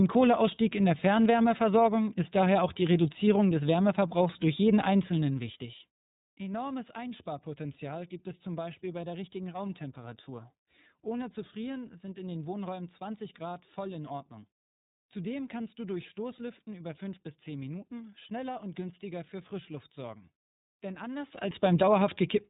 Kohleausstieg in der Fernwärmeversorgung ist daher auch die Reduzierung des Wärmeverbrauchs durch jeden Einzelnen wichtig. Enormes Einsparpotenzial gibt es zum Beispiel bei der richtigen Raumtemperatur. Ohne zu frieren sind in den Wohnräumen 20 Grad voll in Ordnung. Zudem kannst du durch Stoßlüften über 5 bis 10 Minuten schneller und günstiger für Frischluft sorgen. Denn anders als beim dauerhaft gekippten